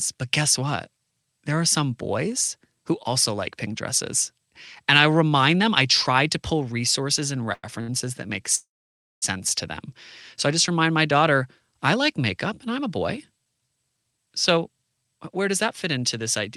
but guess what there are some boys who also like pink dresses and I remind them, I try to pull resources and references that make sense to them. So I just remind my daughter, I like makeup and I'm a boy. So where does that fit into this